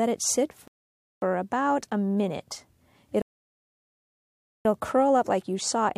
let it sit for about a minute. It'll curl up like you saw